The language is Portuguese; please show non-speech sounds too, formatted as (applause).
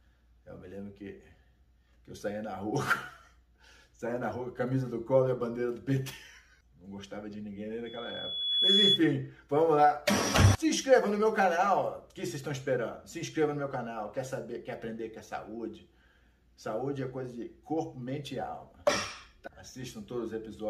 Eu me lembro que que eu saía na rua, (laughs) saía na rua, camisa do colo e a bandeira do PT. Não gostava de ninguém nem naquela época. Mas enfim, vamos lá. Se inscreva no meu canal. O que vocês estão esperando? Se inscreva no meu canal. Quer saber, quer aprender que é saúde? Saúde é coisa de corpo, mente e alma. Assistam todos os episódios.